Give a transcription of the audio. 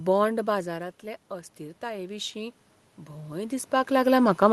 bond बाजारांतले अस्थिरतायेविशीं भंय दिसपाक लागला म्हाका